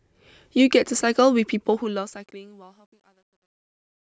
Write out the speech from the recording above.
you get to cycle with people who love cycling while helping others at the same time